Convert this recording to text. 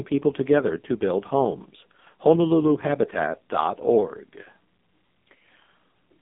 people together to build homes. HonoluluHabitat.org.